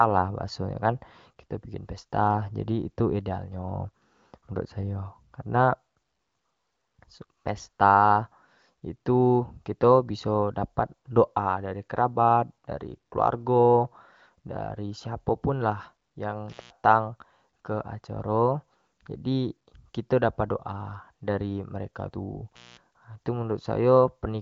lah bahaso nyo kan, kito bikin pesta jadi itu ideal nyo kalau menurut sayo, karena pesta, itu kito bisa dapat doa dari kerabat, dari keluargo, dari siapa pun lah yang dating ke acaro jadi kito dapat doa dari mereka tu, itu menurut sayo